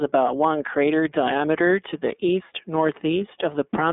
about one crater diameter to the east-northeast of the prominent